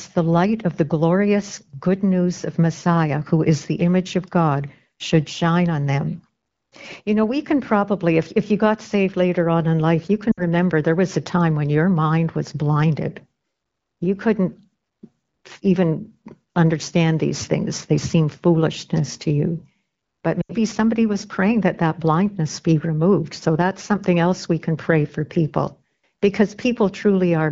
the light of the glorious good news of Messiah, who is the image of God, should shine on them. You know, we can probably, if, if you got saved later on in life, you can remember there was a time when your mind was blinded. You couldn't even understand these things, they seemed foolishness to you. But maybe somebody was praying that that blindness be removed. So that's something else we can pray for people because people truly are